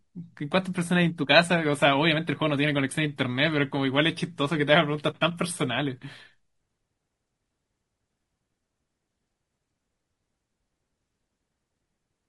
¿Qué- ¿Cuántas personas hay en tu casa? O sea, obviamente el juego no tiene conexión a internet, pero como igual es chistoso que te hagan preguntas tan personales.